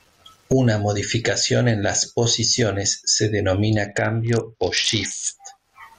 Una modificación en las posiciones se denomina cambio o "shift".